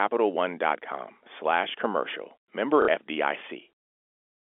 CapitalOne.com slash commercial. Member FDIC.